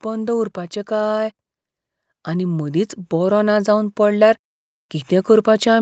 बंद उरपाचें काय? आनी मदींच बरों ना जावन पडल्यार कितें करपाचें